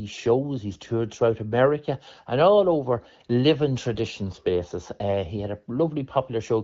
shows, he's toured throughout America and all over living tradition spaces. Uh, he had a lovely popular show